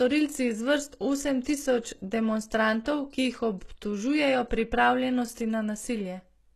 storilci iz vrst osem tisoč demonstrantov, ki jih obtožujejo pripravljenosti na nasilje.